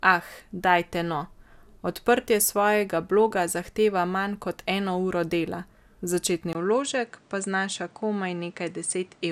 Ah, dajte no, odprtje svojega bloga zahteva manj kot eno uro dela, začetni vložek pa znaša komaj nekaj deset